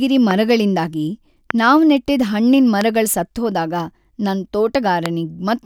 ಮರಗಳಿಂದಾಗಿ ನಾವ್ ನೆಟ್ಟಿದ್ ಹಣ್ಣಿನ್ ಮರಗಳ್ ಸತ್ತುಹೋದಾಗ ನನ್ ತೋಟಗಾರನಿಗ್ ಮತ್